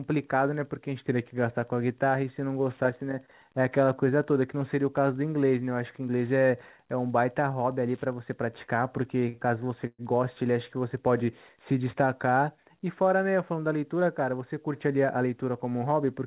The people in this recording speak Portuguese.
complicado, né? Porque a gente teria que gastar com a guitarra e se não gostasse, né? É aquela coisa toda, que não seria o caso do inglês, né? Eu acho que o inglês é, é um baita hobby ali para você praticar, porque caso você goste, ele acha que você pode se destacar. E fora, né, falando da leitura, cara, você curte ali a, a leitura como um hobby? Porque